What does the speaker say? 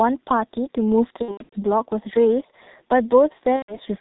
one party to move to the next block was raised but both families